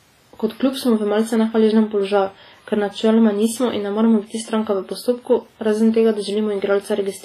Kot klub smo v malce nehvaležnem položaju, ker načeloma nismo in ne moremo biti stranka v postopku, razen tega, da želimo igralca